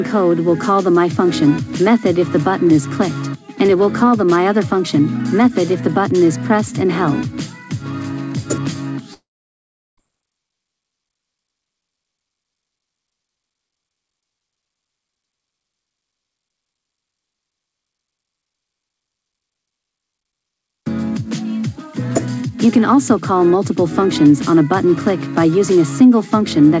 code will call the my function method if the button is clicked, and it will call the my other function method if the button is pressed and held. You can also call multiple functions on a button click by using a single function that